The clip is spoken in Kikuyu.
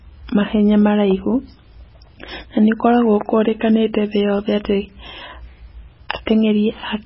mahenya maraihu, na nĩ ũkoragwo ũkũrĩkanĩte thĩ yothe atĩ ateng'eri a